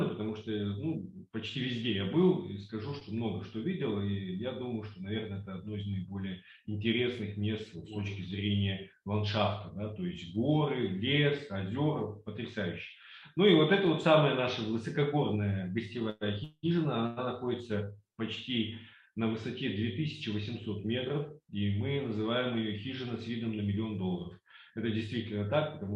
потому что ну, почти везде я был и скажу, что много что видел, и я думаю, что, наверное, это одно из наиболее интересных мест с точки зрения ландшафта, да, то есть горы, лес, озера, потрясающе. Ну и вот это вот самая наша высокогорная гостевая хижина, она находится почти на высоте 2800 метров, и мы называем ее хижина с видом на миллион долларов. Это действительно так, потому